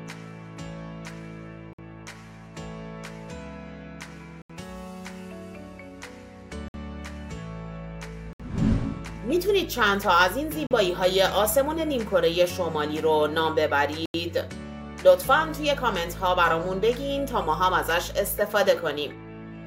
میتونید چند تا از این زیبایی های آسمون نیمکره شمالی رو نام ببرید؟ لطفا توی کامنت ها برامون بگین تا ما هم ازش استفاده کنیم